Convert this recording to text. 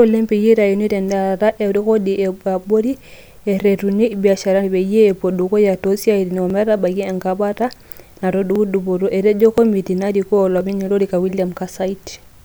oleng peyie eitayuni telaata e kodi e aborii, eretuni ibiasharani peyie epu dukuya toosiatin ometabaki enkapata natodua dupoto", etejo komiiti narikoo olopeny olorika William Kassait.